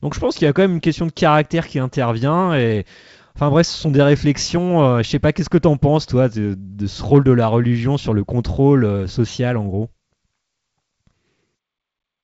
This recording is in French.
Donc je pense qu'il y a quand même une question de caractère qui intervient. Et... Enfin bref, ce sont des réflexions. euh, je sais pas, qu'est-ce que t'en penses, toi, de, de ce rôle de la religion sur le contrôle euh, social, en gros